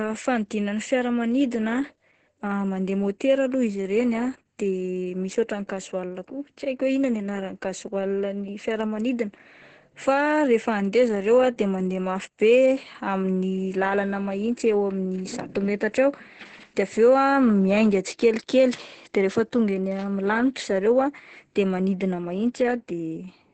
fanidinan'ny fiaramanidina, mandeha motera aloha izy ireny ah de misy ohatran'ny gasoil ko tsy haiko hoe inona ny anaran'ny gasoil an'ny fiaramanidina fa rehefa andeha zareo ah de mandeha mafy be amin'ny lalana mahintsy eo amin'ny zato metatra eo de avy eo ah miainga tsikelikeky de rehefa tonga eny amin'ny lanitra zareo ah de manidina mahintsy ah de